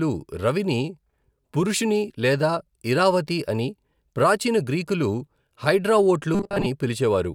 రవిని పురుషిణి లేదా ఇరావతి అని, ప్రాచీన గ్రీకులు హైడ్రావోట్లు అని పిలిచేవారు.